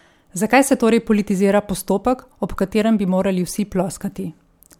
Zakaj se torej politizira postopek, ob katerem bi morali vsi ploskati?